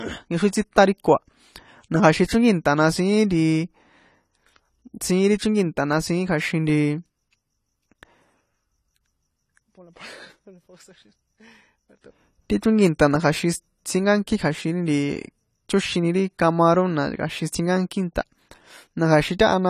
Nti tsítan ri ko a na kja̱xin chrínki inta na siín nti siín ri chrínki inta na siín kja̱xin nti, ti chrínki nta na kja̱xin sínkankí kja̱xin nti chóxinii ri camaron na kja̱xin sínkánki nta na kja̱xin taha na